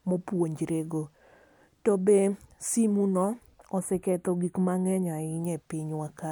ma opunjore go. To be simu no oseketho gik mang'eny ahinya e pinywa kae.